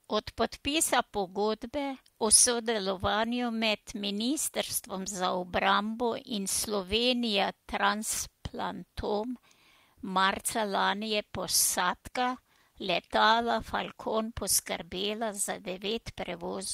Od podpisa pogodbe o sodelovanju med ministrstvom za obrambo in Slovenija Transplantom marca lani je posadka letala falcon poskrbela za devet prevozov